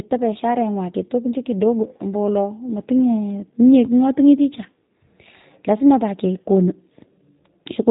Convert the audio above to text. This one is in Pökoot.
keto biasharengwa ake topiniku kidogo. ombowolo, mominye kigh nyo tingeticha, lasma pat kenonu.